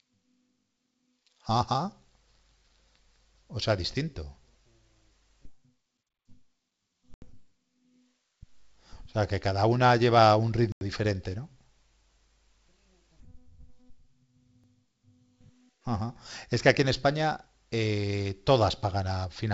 Ajá, o sea, distinto. O sea, que cada una lleva un ritmo diferente, ¿no? Ajá. Es que aquí en España eh, todas pagan a final